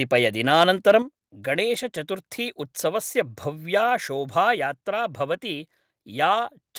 कतिपयदिनानन्तरं गणेशचतुर्थीउत्सवस्य भव्या शोभायात्रा भवति या